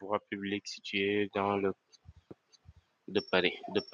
voie publique située dans le de Paris.